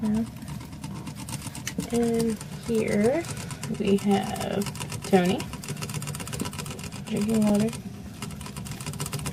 mouth. And here we have Tony, drinking water.